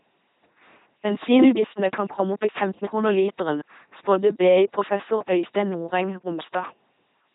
Bensinutgiftene kan komme opp i 15 kroner literen, spådde BI-professor Øystein Noreng onsdag.